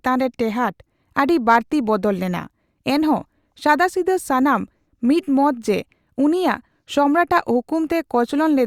ᱪᱮᱛᱟᱱᱨᱮ ᱛᱮᱦᱟᱲ ᱟᱹᱰᱤ ᱵᱟᱲᱛᱤ ᱵᱚᱫᱚᱞ ᱞᱮᱱᱟ, ᱮᱱᱦᱚᱸ ᱥᱟᱫᱟᱥᱤᱫᱟᱹ ᱥᱟᱱᱟᱢ ᱢᱤᱫᱢᱚᱛ ᱡᱮ ᱩᱱᱤᱭᱟᱜ ᱥᱚᱢᱨᱟᱴ ᱟᱜ ᱦᱩᱠᱩᱢᱛᱮ ᱠᱚᱪᱞᱚᱱ